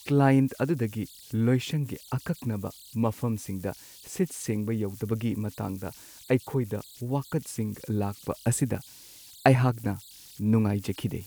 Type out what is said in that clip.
Client ꯑꯗꯨꯗꯒꯤ ꯂꯣꯏꯁꯪꯒꯤ ꯑꯀꯛꯅꯕ ꯃꯐꯝꯁꯤꯡꯗ ꯁꯤꯠ-ꯁꯦꯡꯕ ꯌꯧꯗꯕꯒꯤ ꯃꯇꯥꯡꯗ ꯑꯩꯈꯣꯏꯗ ꯋꯥꯀꯠꯁꯤꯡ ꯂꯥꯛꯄ ꯑꯁꯤꯗ ꯑꯩꯍꯥꯛꯅ ꯅꯨꯡꯉꯥꯏꯖꯈꯤꯗꯦ ꯫